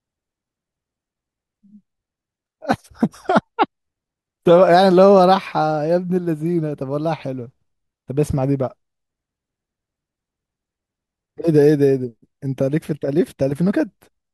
طب يعني اللي هو راح يا ابن اللذينة طب والله حلو طب اسمع دي بقى ايه ده ايه ده ايه ده انت ليك في التأليف تأليف نكت